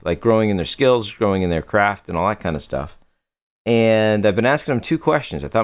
like growing in their skills, growing in their craft, and all that kind of stuff. And I've been asking them two questions. I thought it